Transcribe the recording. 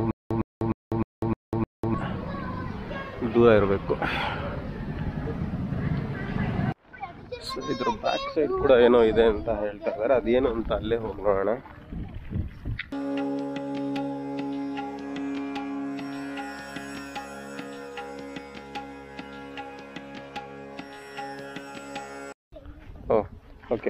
ದೂರ ಇರಬೇಕು ಸೊ ಇದ್ರ ಬ್ಯಾಕ್ ಸೈಡ್ ಕೂಡ ಏನೋ ಇದೆ ಅಂತ ಹೇಳ್ತಾ ಇದ್ದಾರೆ ಅದೇನು ಅಂತ ಅಲ್ಲೇ ಹೋಗಿ ನೋಡೋಣ